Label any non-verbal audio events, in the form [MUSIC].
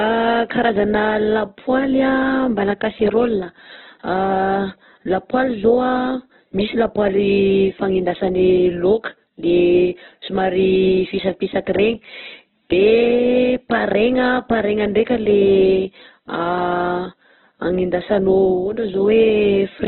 A karazana lapoaly mbana casserole, [HESITATION] lapoaly zao a misy lapoaly fagnendasaneh laoka le somary fisapisaka regny, de parein a parein ndreka le [HESITATION] agnendasanao ohatra zao hoe frite